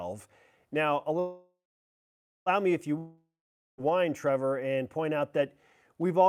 Now, allow me, if you rewind, Trevor, and point out that we've all